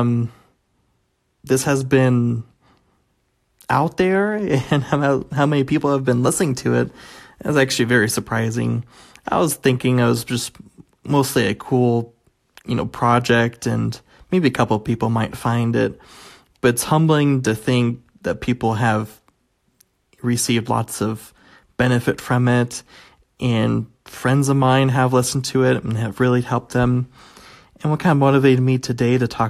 um, this has been out there and how, how many people have been listening to it. It's actually very surprising. I was thinking I was just mostly a cool, you know, project, and maybe a couple people might find it but it's humbling to think that people have received lots of benefit from it and friends of mine have listened to it and have really helped them and what kind of motivated me today to talk